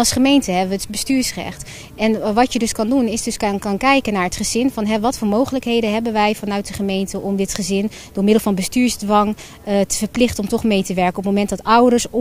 als gemeente hebben we het bestuursrecht. En wat je dus kan doen is dus kan, kan kijken naar het gezin. Van hè, wat voor mogelijkheden hebben wij vanuit de gemeente om dit gezin door middel van bestuursdwang te verplichten om toch mee te werken. Op het moment dat ouders